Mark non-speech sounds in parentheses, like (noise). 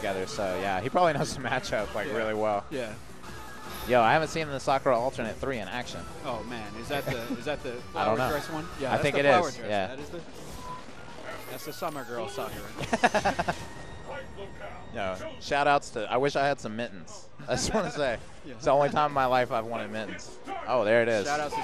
together, so yeah, he probably knows the (laughs) matchup like yeah. really well. Yeah. Yo, I haven't seen the Sakura alternate three in action. Oh man, is that the (laughs) is that the flower I don't know. dress one? Yeah, I think the it is. Dress. Yeah, that is the that's the summer girl Sakura. (laughs) No, shout outs to, I wish I had some mittens. (laughs) I just want to say, it's the only time in my life I've wanted mittens. Oh, there it is. Shout outs to